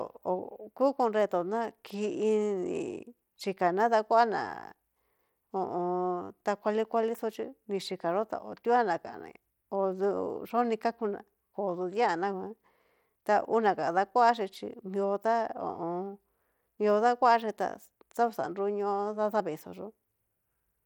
oku konreto ná ki iin ni xhika na dakuana ho o on. ta kuali kuali xó chí, ni xhikayó ta otuaná kan'naña odú xó ni kakuná odú di'a ná nguan ta una gá dakuchí chí mió ta ho o on. mió dakuachí xa oxa nruño dadavii xó yó.